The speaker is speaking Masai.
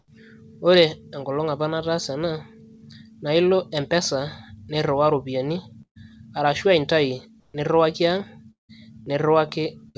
Ore enkolong' opa nataasa ena, naa ilo Mpesa nirriwaa iropiyinai arashua intayu nirriwakii ang' nirriwaki